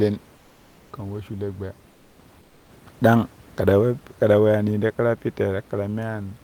kɛn we sule gbe dan ke ti we kɛ ta weyani ti ƙira pitte ti kira me an